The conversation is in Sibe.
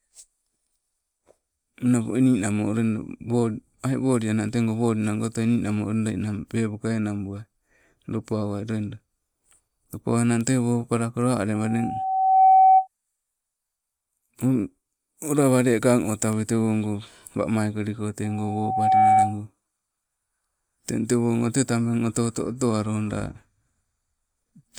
napo ninamo loida woo aii wolieainang tego wolinago otoi ninamo loida peepoka enang buai, lopauwai loida, lopauwainang tee woopala ko, la alewananing, olawa lee kang otawui tewongo wamaikoligo, tego wopalinnago, teng tewongo te tabeng oto oto otowaloda.